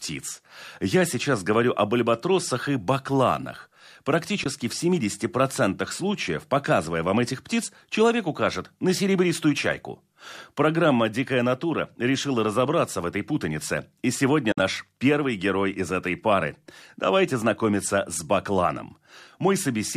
птиц. Я сейчас говорю об альбатросах и бакланах. Практически в 70% случаев, показывая вам этих птиц, человек укажет на серебристую чайку. Программа «Дикая натура» решила разобраться в этой путанице. И сегодня наш первый герой из этой пары. Давайте знакомиться с бакланом. Мой